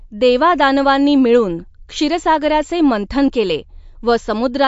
देवादानवांनी मिळून क्षीरसागराचे मंथन केले व समुद्रातून